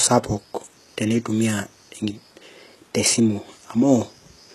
sapuk teneitumiya esimu amuu